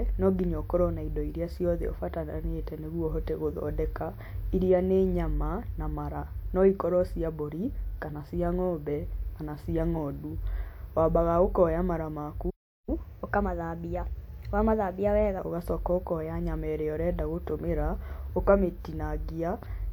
no nginya ũkorwo na indo iria ciothe ũbataranĩte nĩguo ũhote gũthondeka. Iria nĩ nyama na mara. No ĩkorwo cia mbũri, cia ng'ombe, kana cia ng'ondu. Wambaga ũkoya mara matu, ũkamathambia, wamathambia wega ũgacoka ũkoya nyama ĩrĩa ũrenda gũtũmĩra, ũkamĩtinangia